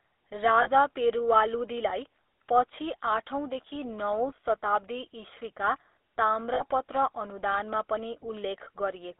राजा पेरुवालुदीलाई पछि आठौँदेखि नवौँ शताब्दी इस्वीका ताम्रपत्र अनुदानमा पनि उल्लेख गरिएको